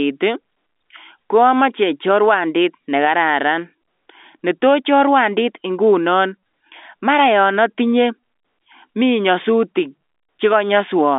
ii ,ko omoche choruandit nekararan neto choruandit ingunon maran minyosutik chekonyoswon